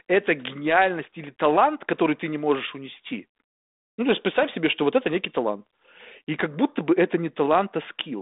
это гениальность или талант, который ты не можешь унести. Ну, то есть представь себе, что вот это некий талант. И как будто бы это не талант, а скилл.